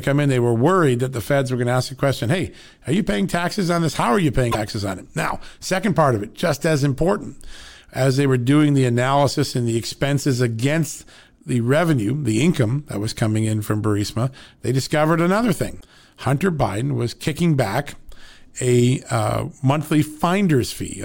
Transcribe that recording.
to come in, they were worried that the feds were going to ask the question, hey, are you paying taxes on this? How are you paying taxes on it? Now, second part of it, just as important, as they were doing the analysis and the expenses against the revenue, the income that was coming in from Burisma, they discovered another thing. Hunter Biden was kicking back a uh, monthly finder's fee,